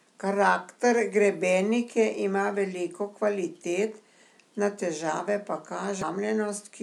Karakter grebenike ima veliko kvalitet, na težave pa kaže osamljenost, ki